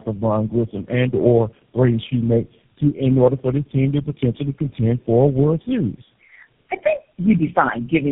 a Vaughn Grissom and or Braden Shewmake to in order for this team to potentially contend for a World Series? I think you'd be fine giving